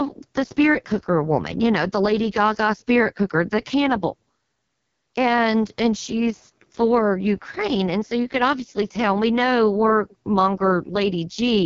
the the spirit cooker woman, you know, the Lady Gaga spirit cooker, the cannibal. And and she's for Ukraine. And so you could obviously tell we know warmonger Lady G